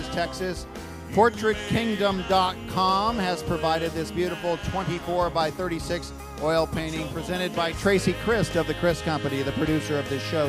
Texas. PortraitKingdom.com has provided this beautiful 24 by 36 oil painting presented by Tracy Christ of the Christ Company, the producer of this show